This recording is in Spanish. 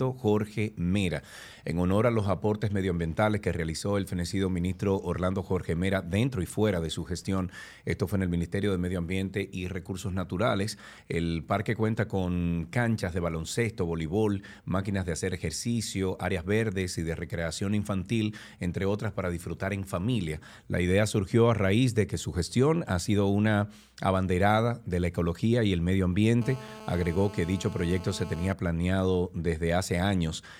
Jorge Mera, en honor a los aportes medioambientales que realizó el fenecido ministro Orlando Jorge Mera dentro y fuera de su gestión. Esto fue en el Ministerio de Medio Ambiente y Recursos Naturales. El parque cuenta con canchas de baloncesto, voleibol, máquinas de hacer ejercicio, áreas verdes y de recreación infantil, entre otras para disfrutar en familia. La idea surgió a raíz de que su gestión ha sido una abanderada de la ecología y el medio ambiente. Agregó que dicho proyecto se tenía planeado desde hace años